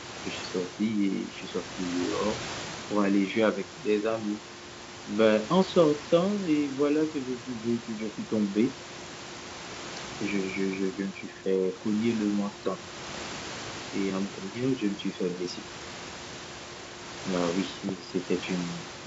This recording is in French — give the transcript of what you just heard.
Je suis sorti et je suis sorti dehors pour aller jouer avec des amis. Ben, en sortant, et voilà que je, suis- je, je, je suis tombé. Je, je, je, je me suis fait cogner le menton. Et en me cognant, je me suis fait blesser. Ah oui, c'était une,